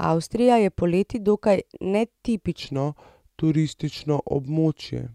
Avstrija je poleti dokaj netipično turistično območje.